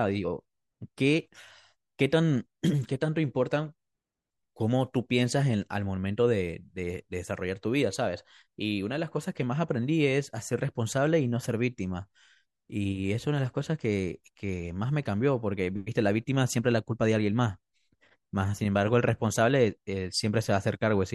Digo, ¿qué, qué tan, qué tanto importan cómo tú piensas en, al momento de, de de desarrollar tu vida, ¿sabes? Y una de las cosas que más aprendí es a ser responsable y no ser víctima. Y es una de las cosas que, que más me cambió, porque, viste, la víctima siempre es la culpa de alguien más. Más, sin embargo, el responsable eh, siempre se va a hacer cargo de sí